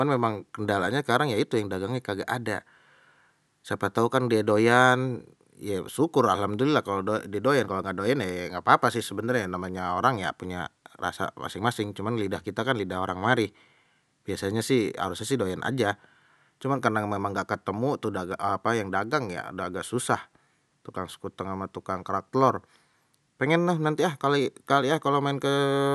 cuman memang kendalanya sekarang ya itu yang dagangnya kagak ada, siapa tahu kan die doyan ye syukur alhamdulillah kalau udah die kalau nggak doyan ye nggak apa-apa sih sebenarnya namanya orang ya punya rasa masing-masing cuman lidah kita kan lidah orang mari. Biasanya sih harusnya sih doyan aja cuman karena memang nggak ketemu tuh udah agak apa yang dagang ya dah agak susah tu tukang sekuteg ama tukang kerak telor, pengen ah nanti ah kali kali ah kalau main ke